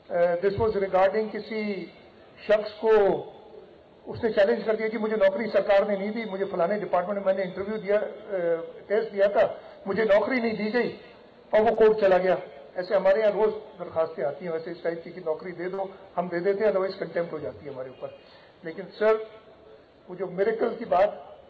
this was regarding किसी शख्स को उसने चैलेंज कर दिया कि मुझे नौकरी सरकार ने नहीं दी मुझे फलाने डिपार्टमेंट में मैंने इंटरव्यू दिया टेस्ट दिया था मुझे नौकरी नहीं दी गई और वो कोर्ट चला गया ऐसे हमारे यहाँ रोज दरखास्तें आती हैं वैसे इस टाइप की कि नौकरी दे दो हम दे देते हैं अदरवाइज कंटेम्प्ट हो जाती है हमारे ऊपर लेकिन सर वो जो मेरेकल की बात